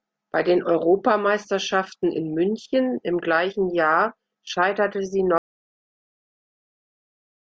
Bei den Europameisterschaften in München im gleichen Jahr scheiterte sie noch